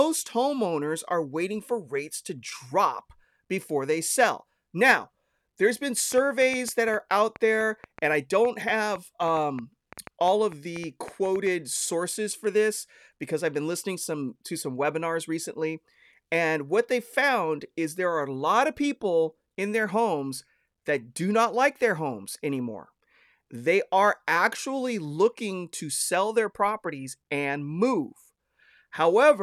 homeowners are waiting for rates to drop before they sell. Now, there's been surveys that are out there, and I don't have um, all of the quoted sources for this because I've been listening some to some webinars recently and what they found is there are a lot of people in their homes that do not like their homes anymore. They are actually looking to sell their properties and move. However,